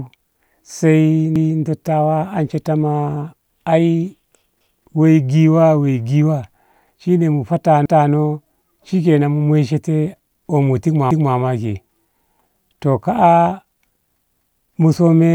sai dottawa anshe ta ma ai woi giwa woi giwa shine mu hatano shikenan mu moishe te omu ti mamaki toh ka'a mu soma